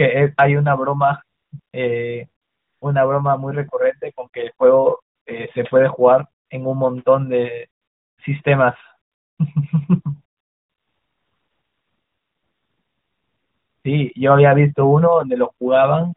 que es- hay una broma, eh, una broma muy recurrente con que el juego eh, se puede jugar en un montón de sistemas. Sí, yo había visto uno donde lo jugaban